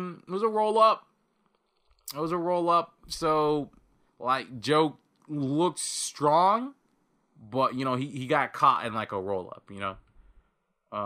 it was a roll up. It was a roll up. So like Joe looked strong, but you know he, he got caught in like a roll up, you know.